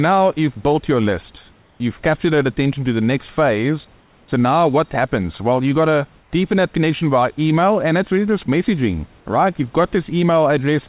now you've built your list. You've captured that attention to the next phase. So now what happens? Well, you got to deepen that connection via email, and that's really just messaging, right? You've got this email address